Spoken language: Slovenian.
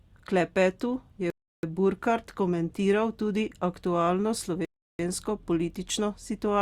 V klepetu je Burkart komentiral tudi aktualno slovensko politično